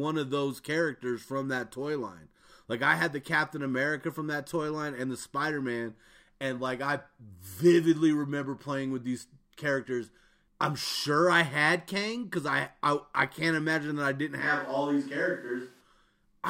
one of those characters from that toy line. Like I had the Captain America from that toy line and the Spider-Man and like I vividly remember playing with these characters. I'm sure I had Kang cuz I, I I can't imagine that I didn't have all these characters